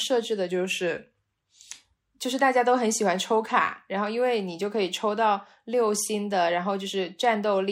设置的就是。就是大家都很喜欢抽卡，然后因为你就可以抽到六星的，然后就是战斗力